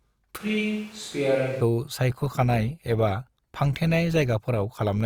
free स्पेयारिंखौ सायख'खानाय एबा फांथेनाय जायगाफोराव खालामनाय